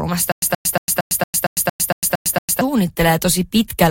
näkökulmasta, suunnittelee tosi pitkälle,